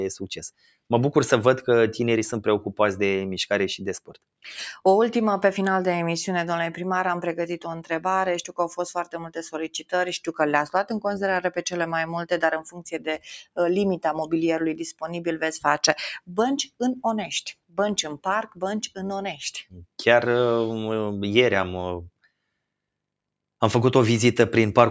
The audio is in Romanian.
succes. Mă bucur să văd că tinerii sunt preocupați de mișcare și de sport. O ultimă pe final de emisiune, domnule primar, am pregătit o întrebare. Știu că au fost foarte multe solicitări, știu că le-ați luat în considerare pe cele mai multe, dar în funcție de eh, limita mobilierului disponibil veți face bănci în Onești, bănci în parc, bănci în Onești. Chiar eh, ieri am am făcut o vizită prin parcul